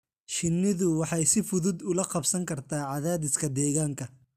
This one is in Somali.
Shinnidu waxay si fudud ula qabsan kartaa cadaadiska deegaanka.